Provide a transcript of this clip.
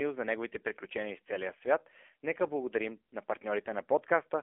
за неговите приключения из целия свят, нека благодарим на партньорите на подкаста,